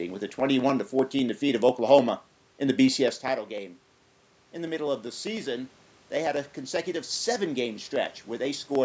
with a 21 14 defeat of Oklahoma in the BCS title game. In the middle of the season, they had a consecutive seven game stretch where they scored